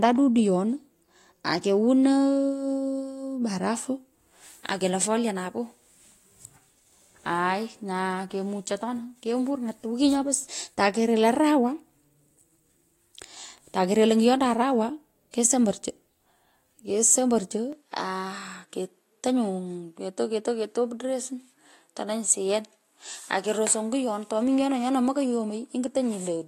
duduyon, akewoneea parato akelo folia napoo aaii nyu kemuchotp nyu kemuchoto no kembur any’at wiki nyopo. tokerel arakwa tokerel nyiyondo arawa kesemborchi, kesemborchi aah ketonyuu ketoketopdressin itenenyi akerusoi, nyiyon tomii, nyiyondo nyono mokay yomoy ingiteny, lo